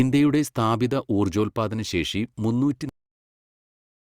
ഇന്ത്യയുടെ സ്ഥാപിത ഊർജ്ജോൽപ്പാദനശേഷി മുന്നൂറ്റി